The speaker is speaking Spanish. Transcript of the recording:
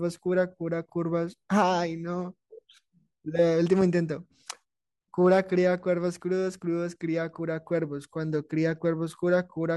cura, cura curvas. Ay, no. Le- último intento. Cura cría cuervos crudos, crudos cría cura cuervos. Cuando cría cuervos cura, cura